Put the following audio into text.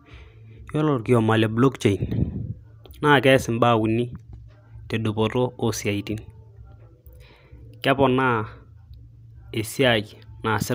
Yiolo orkioma le block chain naa keas imbaa uni tedupoto osiatin. Keponaa esiai naasitae